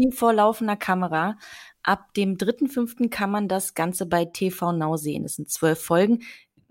vor laufender Kamera. Ab dem 3.5. kann man das Ganze bei TV Now sehen. Das sind zwölf Folgen.